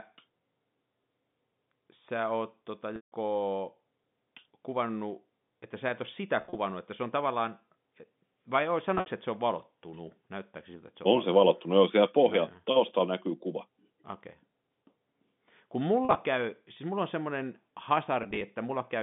sä oot tota, joko kuvannut, että sä et ole sitä kuvannut, että se on tavallaan, vai sanoiko että se on valottunut? Näyttääkö siltä, että se on? On se valottunut, joo, siellä pohja, ja. taustalla näkyy kuva. Okei. Okay. Kun mulla käy, siis mulla on semmoinen hazardi, että mulla käy